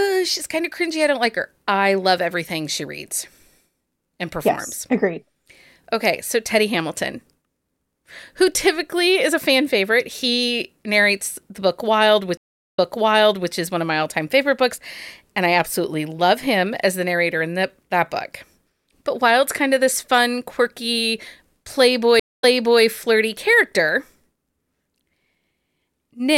she's kind of cringy. I don't like her. I love everything she reads and performs. Yes, agreed. Okay, so Teddy Hamilton, who typically is a fan favorite, he narrates the book Wild, which is one of my all time favorite books. And I absolutely love him as the narrator in the, that book. But Wild's kind of this fun, quirky, playboy, flirty character